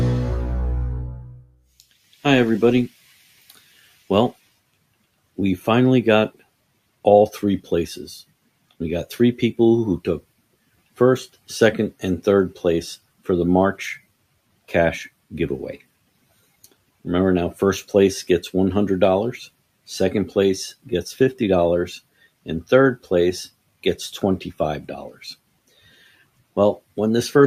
Hi everybody. Well, we finally got all three places. We got three people who took first, second, and third place for the March cash giveaway. Remember now, first place gets $100, second place gets $50, and third place gets $25. Well, when this first